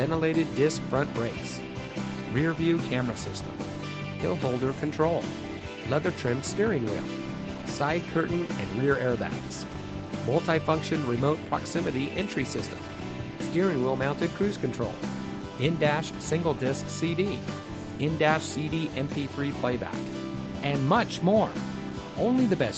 ventilated disc front brakes, rear view camera system, hill holder control, leather trimmed steering wheel, side curtain and rear airbags, multifunction remote proximity entry system, steering wheel mounted cruise control, in-dash single disc CD, in-dash CD MP3 playback, and much more. Only the best